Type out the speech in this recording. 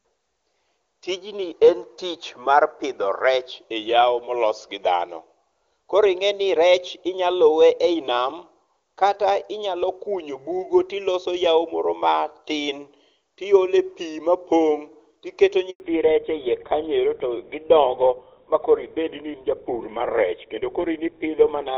Tijni en tich mar pidho rech e yawo molos gi dhano. Koro ing'eni rech inyaluwe iyi nam kata inyalo kunyo bugo to iloso yawo moro matin tiole pi mapong' tiketo nythi rech eyie kanyo ero to gidongo makoro ibed ni in japur mar rech kendo koro in ipidho mana